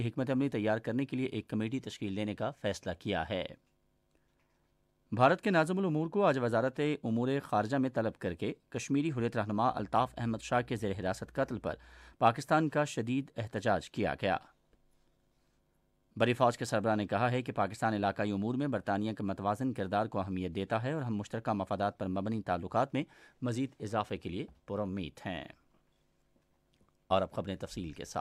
हमत अमली तैयार करने के लिए एक कमेटी तश्ील देने का फ़ैसला किया है भारत के नाजमूर को आज वजारत उमूर खारजा में तलब करके कश्मीरी हुरियत रहनमा अल्ताफ़ अहमद शाह के जेर हिरासत कत्ल पर पाकिस्तान का शदीद एहतजाज किया गया बड़ी फौज के सरबरा ने कहा है कि पाकिस्तान इलाकई अमूर में बरतानिया के मतवाजन किरदार को अहमियत देता है और हम मुश्तर मफादात पर मबनी ताल्लुक में मजीद इजाफे के लिए पुरमीद हैं और अब खबरें तफसील के